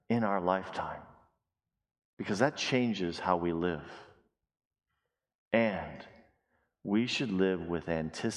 in our lifetime because that changes how we live. And we should live with